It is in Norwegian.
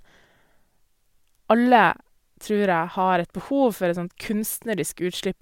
alle, tror jeg, har et behov for et sånt kunstnerisk utslipp